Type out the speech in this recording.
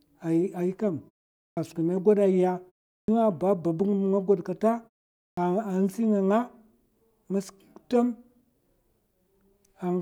ai kam a skwi mai gwada ya tng nga ba babb ng nga gwada kata a ndzi nga nga t'nas gudam a nga